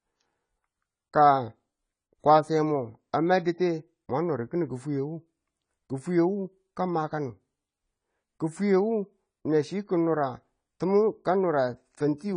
ka kwase mwo a ma dutiye ma nuru ki̱n nin ki̱fwiye wo, ki̱fwiye wu na chi ki̱nura timi ka nanti